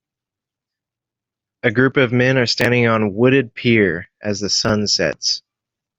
A group of men are standing on wooded pier as the sun sets.